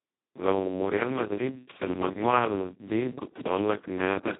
لو ريال مدريد في المجموعة دي كنت بقولك إنها